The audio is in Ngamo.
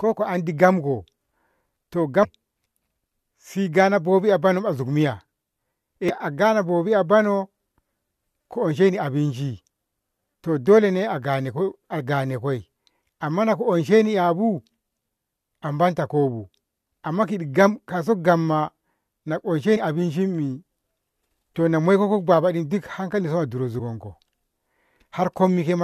ko ko andi gam ko to gam shi gana bobiya bano nzugmiya eh agana bobiya bano ko'ansheni abinshi, to dolene agana ko- agana koi amma na ko ansheni ‘yabu a manta koobu amma kiti gam kauso gam ma na onsheni abinshinni to na maikob babaɗi dik hankalinni zodoro nzugonko har konnike ma